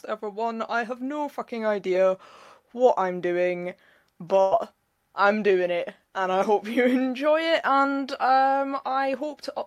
ever one. I have no fucking idea what I'm doing, but I'm doing it, and I hope you enjoy it. And um, I hope to